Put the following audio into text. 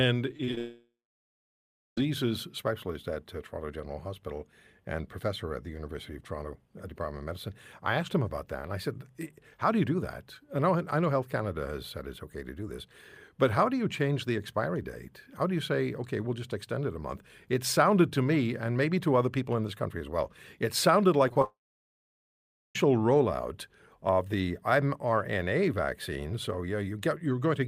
and is diseases specialist at uh, Toronto General Hospital and professor at the University of Toronto uh, Department of Medicine. I asked him about that, and I said, "How do you do that?" I know, I know Health Canada has said it's okay to do this, but how do you change the expiry date? How do you say, "Okay, we'll just extend it a month"? It sounded to me, and maybe to other people in this country as well, it sounded like what initial rollout of the mRNA vaccine. So yeah, you get you're going to